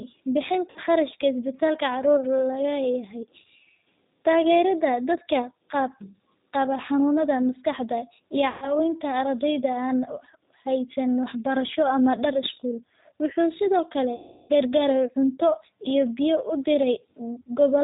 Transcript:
bixinta qarashka isbatalka carur laga layahay, dadka qabo xanunyada maskaxda iyo cawinta ardayda haysanin waxbarasho ama dar iskul wuxu side okle gar gar cunto iyo biyo udira gowlada